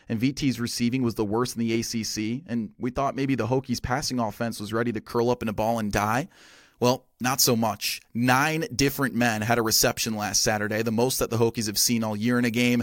and VT's receiving was the worst in the ACC, and we thought maybe the Hokies' passing offense was ready to curl up in a ball and die? Well, not so much. Nine different men had a reception last Saturday, the most that the Hokies have seen all year in a game,